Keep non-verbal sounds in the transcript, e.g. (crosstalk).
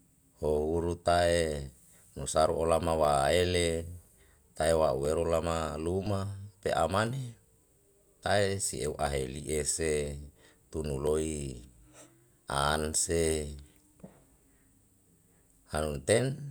hohuru tae nusaru olama wa aele tae wa (hesitation) eru lama luma pe'a mane tae si eu ahe li'e se tunu loi an se anten